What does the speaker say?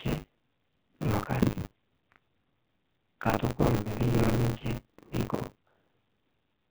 lo kazii katukul meteyolo ninshe neiko